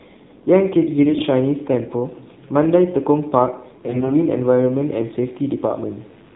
Yan Kit Village Chinese Temple Mandai Tekong Park and Marine Environment and Safety department